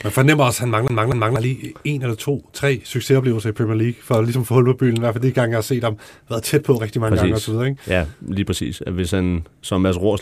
Man fornemmer også, at han mangler lige en eller to, tre succesoplevelser i Premier League, for at ligesom få hul på byen, i hvert fald de gange, jeg har set ham været tæt på rigtig mange præcis. gange osv. Ikke? Ja, lige præcis. Hvis han, som Mads Rorslev,